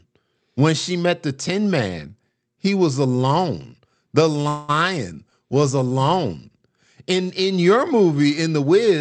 When she met the Tin Man, he was alone. The lion was alone. In in your movie, in The Wiz,